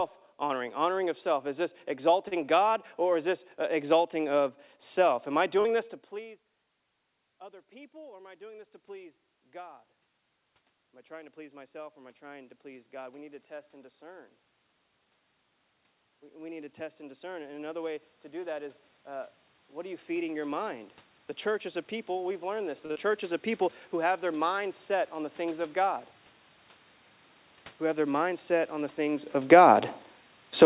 honoring? Honoring of self. Is this exalting God or is this uh, exalting of self? Am I doing this to please other people or am I doing this to please God? Am I trying to please myself or am I trying to please God? We need to test and discern. We, we need to test and discern. And another way to do that is uh, what are you feeding your mind? The church is a people, we've learned this. The church is a people who have their mind set on the things of God. Who have their mind set on the things of God. So, what